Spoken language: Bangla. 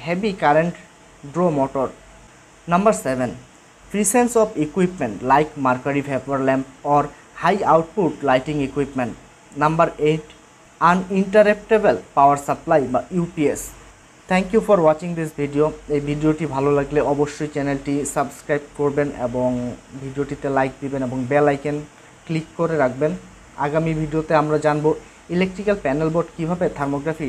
heavy current draw motor. Number 7. Presence of equipment like mercury vapor lamp or high output lighting equipment. Number 8. Uninterruptible power supply by UPS. Thank you for watching this video এই ভিডিওটি ভালো লাগলে অবশ্যই চ্যানেলটি সাবস্ক্রাইব করবেন এবং ভিডিওটিতে লাইক দিবেন এবং বেল আইকেন ক্লিক করে রাখবেন আগামী ভিডিওতে আমরা জানব ইলেকট্রিক্যাল প্যানেল বোর্ড কীভাবে থার্মোগ্রাফি